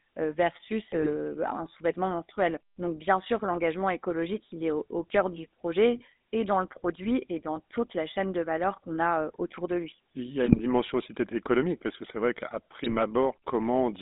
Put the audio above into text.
versus un sous-vêtement menstruel. Donc bien sûr, l'engagement écologique, il est au, cœur du projet et dans le produit et dans toute la chaîne de valeur qu'on a euh, autour de lui. Il y a une dimension aussi peut économique, parce que c'est vrai qu'à prime abord, comment